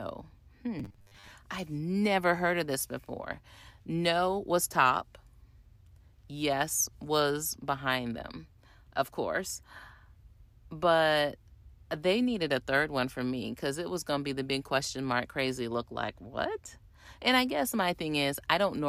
Hmm. I've never heard of this before. No was top. Yes was behind them, of course. But they needed a third one from me because it was going to be the big question mark crazy look like what and i guess my thing is i don't